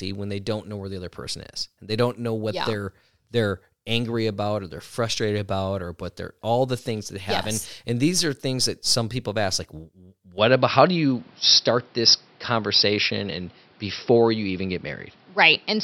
when they don't know where the other person is. They don't know what yeah. they're they're angry about or they're frustrated about or what they're all the things that happen. Yes. And, and these are things that some people have asked, like what about how do you start this conversation and before you even get married? Right. And